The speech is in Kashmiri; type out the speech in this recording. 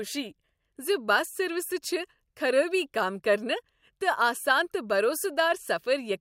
خوشی زِ بس سٔروسہِ چھ خرٲبی كم كرنہٕ، تہٕ آسان تہٕ بھروسہٕ دار سفر